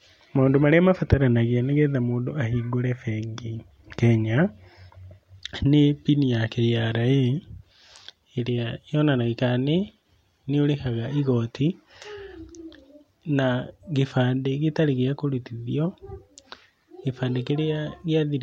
Maũndũ marĩa mabataranagia nĩgetha mũndũ ahingũre bengi Kenya nĩ PIN ya KRA ĩrĩa yonanagia kana nĩũrĩhaga igoti na gĩbandĩ gĩtarĩ gĩa kũrutithio, gĩbandĩ kĩrĩa gĩa